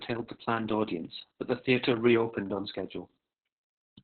curtailed the planned audience but the theatre re-opened on schedule.